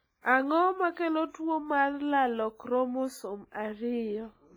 Ang'o makelo tuwo mar lalo kromosom ariyo?